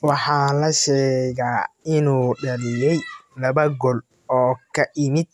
Waxaa la sheegaa inuu dhaliyay laba gool oo ka yimid